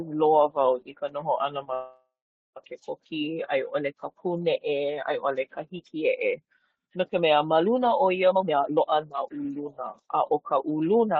loa wau i ka noho ʻana ma ke kokī, a i ʻole ka pūneʻe a i ʻole ka hikieʻe. No ka mea ma luna o ia mau mea loaʻa nā uluna. A ʻo ka uluna